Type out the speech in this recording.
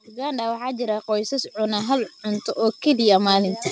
Uganda waxaa jira qoysas cuna hal cunto oo keliya maalintii.